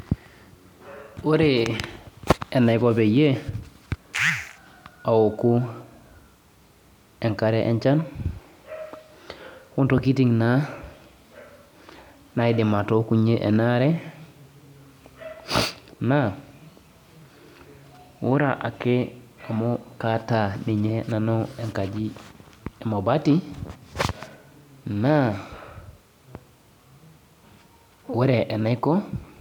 Ore enaiko peyie aouku enkare enchan ontokitin na naidimbatookunyenenaare na ore ake mau kaata nanu enkaji emabati na ore enaiko